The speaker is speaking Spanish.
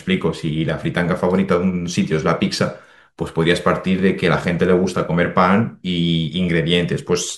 explico, si la fritanga favorita de un sitio es la pizza, pues podrías partir de que a la gente le gusta comer pan y ingredientes, pues